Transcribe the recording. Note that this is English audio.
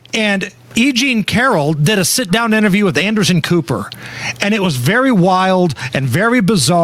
and E. Jean Carroll did a sit-down interview with Anderson Cooper. And it was very wild and very bizarre.